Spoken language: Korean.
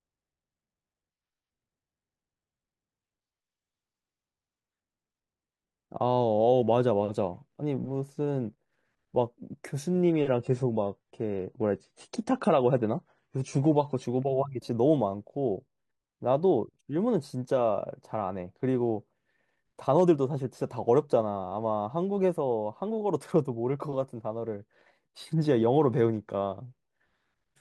아, 어, 맞아, 맞아. 아니, 무슨 막 교수님이랑 계속 막 이렇게 뭐라 해야 지 티키타카라고 해야 되나? 계속 주고받고 주고받고 하는 게 진짜 너무 많고 나도 질문은 진짜 잘 안 해. 그리고 단어들도 사실 진짜 다 어렵잖아. 아마 한국에서 한국어로 들어도 모를 것 같은 단어를 심지어 영어로 배우니까.